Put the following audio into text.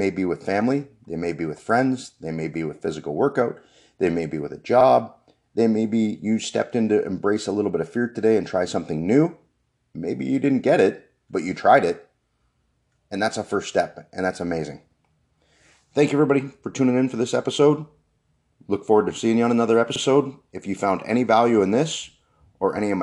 be with family, they may be with friends, they may be with physical workout, they may be with a job, they may be you stepped in to embrace a little bit of fear today and try something new. Maybe you didn't get it, but you tried it. And that's a first step, and that's amazing. Thank you, everybody, for tuning in for this episode. Look forward to seeing you on another episode. If you found any value in this or any of